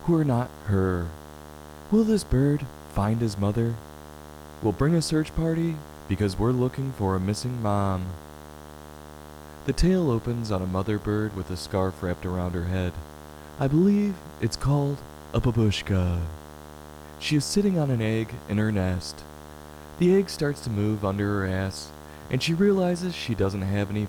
who are not her. Will this bird find his mother? We'll bring a search party because we're looking for a missing mom. The tale opens on a mother bird with a scarf wrapped around her head. I believe it's called a babushka. She is sitting on an egg in her nest. The egg starts to move under her ass, and she realizes she doesn't have any